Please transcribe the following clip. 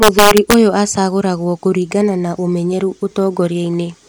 Mũthuri ũyũ acagũragwo kuringana na ũmenyeru ũtongoria-inĩ